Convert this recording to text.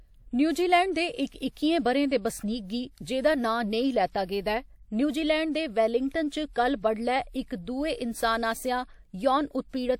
New Zealand दे इक इक्कियें ब'रें दे बसनीक गी, जेह्‌दा नांऽ नेईं लैता गेदा ऐ, न्यूजीलैंड दे वेलिंगटन च कल्ल बडलै इक दुए इन्सान आसेआ यौन उत्पीड़त